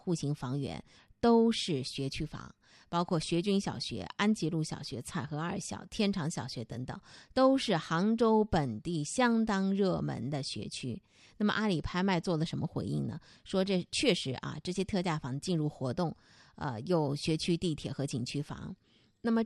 户型房源，都是学区房。包括学军小学、安吉路小学、彩荷二小、天长小学等等，都是杭州本地相当热门的学区。那么阿里拍卖做了什么回应呢？说这确实啊，这些特价房进入活动，呃，有学区、地铁和景区房。那么